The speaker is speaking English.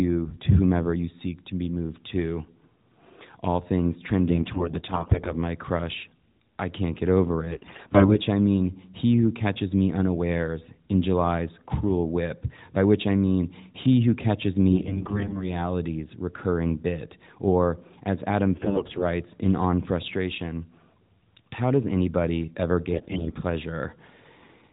you to whomever you seek to be moved to. All things trending toward the topic of my crush, I can't get over it, by which I mean he who catches me unawares in July's cruel whip, by which I mean he who catches me in grim reality's recurring bit, or, as Adam Phillips writes in On Frustration, how does anybody ever get any pleasure?